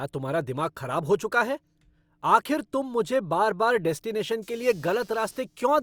तुम्हारा दिमाग खराब हो चुका है? आखिर तुम मुझे बार बार डेस्टिनेशन के लिए गलत रास्ते क्यों